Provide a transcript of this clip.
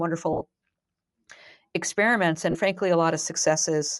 wonderful experiments and, frankly, a lot of successes